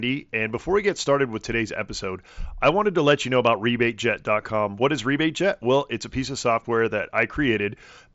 Andy. And before we get started with today's episode, I wanted to let you know about RebateJet.com. What is RebateJet? Well, it's a piece of software that I created